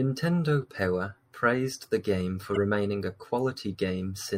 "Nintendo Power" praised the game for remaining a quality game since